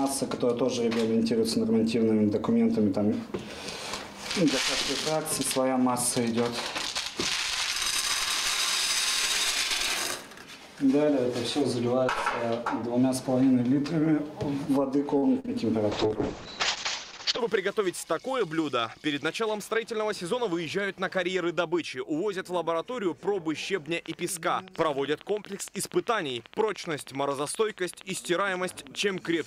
масса, которая тоже ориентируется нормативными документами. Там для каждой фракции своя масса идет. Далее это все заливается двумя с половиной литрами воды комнатной температуры. Чтобы приготовить такое блюдо, перед началом строительного сезона выезжают на карьеры добычи, увозят в лабораторию пробы щебня и песка, проводят комплекс испытаний, прочность, морозостойкость и стираемость. Чем крепче